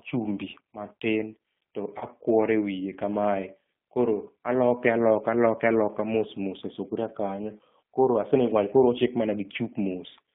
chumbi matin to akwore wiye kamae. Koro aloke aloke aloka mos mos e sufria kanyo koro asenego mach ochiek mana gi chuk mos.